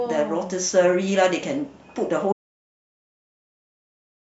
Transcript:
the rotisserie lah they can put the whole